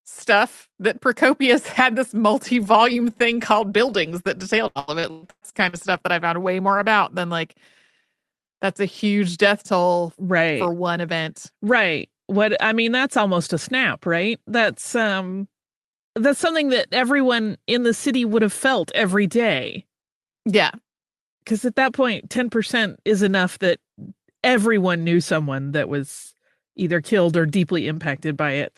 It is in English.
stuff that Procopius had this multi volume thing called Buildings that detailed all of it. Like, that's the kind of stuff that I found way more about than like, that's a huge death toll right. for one event. Right. What I mean, that's almost a snap, right? That's um that's something that everyone in the city would have felt every day. Yeah. Cuz at that point 10% is enough that everyone knew someone that was either killed or deeply impacted by it.